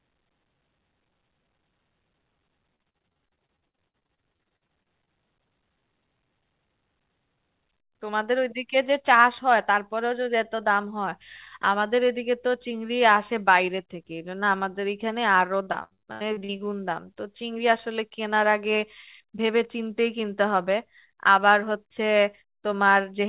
তোমাদের ওইদিকে যে চাষ হয় তারপরেও যদি এত দাম হয় আমাদের এদিকে তো চিংড়ি আসে বাইরে থেকে এই জন্য আমাদের এখানে আরো দাম মানে দ্বিগুণ দাম তো চিংড়ি আসলে কেনার আগে ভেবে চিন্তেই কিনতে হবে আবার হচ্ছে তোমার